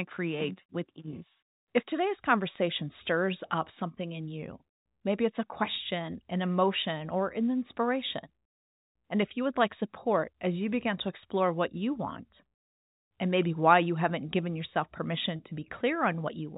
and create with ease. If today's conversation stirs up something in you, maybe it's a question, an emotion, or an inspiration, and if you would like support as you begin to explore what you want, and maybe why you haven't given yourself permission to be clear on what you